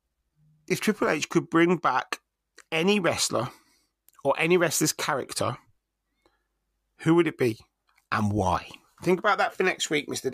if Triple H could bring back any wrestler or any wrestler's character, who would it be, and why? Think about that for next week, Mr.